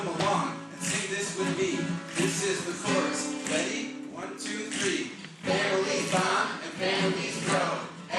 along and sing this with me. This is the chorus. Ready? One, two, three. Families bond and families grow.